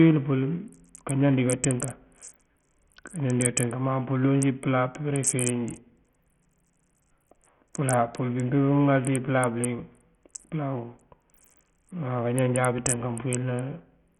pël kañan dikaţëenk, kañan dikaţëenk má pul cíwun pëla përëfere njí. Pëla pun wí mëpee wun kaŋal ţí ipëla bëliyëng, pëla wun má bañaan jáaţ wuţënk kayël